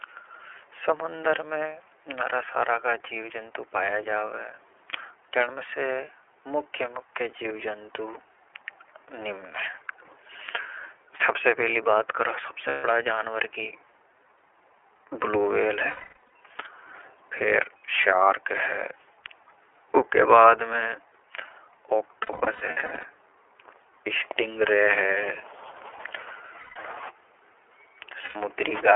समंदर में नरसारा का जीवजन्तु पाया जावे जण्म से मुख्य मुख्य जीवजन्तु निम्न है। सबसे पहली बात करो, सबसे बड़ा जानवर की ब्लू वेल है। फिर शार्क है। उके बाद में ओक्टोपस है। इस्टिंग रे है। समुद्री गाई